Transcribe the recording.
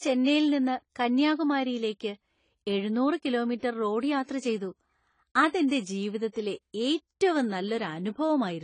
ചെന്നൈയിൽ നിന്ന് കന്യാകുമാരിയിലേക്ക് എഴുന്നൂറ് കിലോമീറ്റർ റോഡ് യാത്ര ചെയ്തു , അത് എന്‍റെ ജീവിതത്തിലെ ഏറ്റവും നല്ലൊരു അനുഭവായിരുന്നു.